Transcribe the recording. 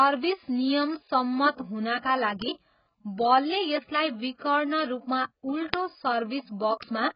service नियमसम्मत हुनाका लागि, बलले यसलाई विकर्ण रूपमा उल्टो सर्भिस बक्समा